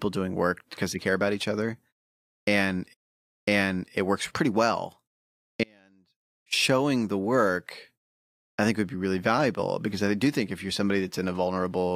doing work because they care about each other, and it works pretty well. showing the work, I think, would be really valuable because I do think if you're somebody that's in a vulnerable